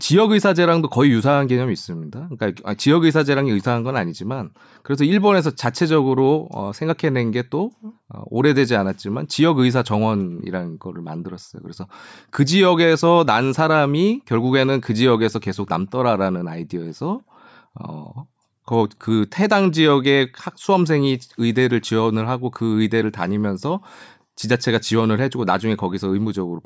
지역의사제랑도 거의 유사한 개념이 있습니다. 그러니까 아, 지역의사제랑이 유사한 건 아니지만 그래서 일본에서 자체적으로 어, 생각해낸 게또 어, 오래되지 않았지만 지역의사 정원이라는 거를 만들었어요. 그래서 그 지역에서 난 사람이 결국에는 그 지역에서 계속 남더라라는 아이디어에서 어, 그, 그 해당 지역의 수험생이 의대를 지원을 하고 그 의대를 다니면서 지자체가 지원을 해주고 나중에 거기서 의무적으로